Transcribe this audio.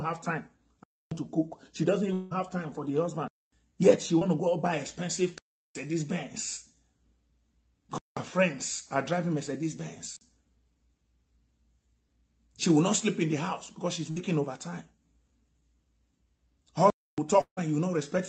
have time to cook. She doesn't even have time for the husband. Yet she want to go buy expensive Mercedes Benz because her friends are driving Mercedes Benz. She will not sleep in the house because she's making overtime. Husband will talk when you not respect